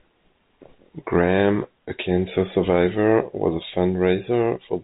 Graham, a cancer survivor, was a fundraiser for